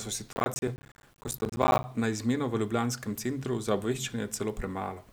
so situacije, ko sta dva na izmeno v ljubljanskem centru za obveščanje celo premalo.